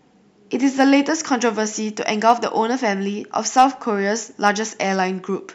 it is the latest controversy to engulf the owner family of South Korea's largest airline group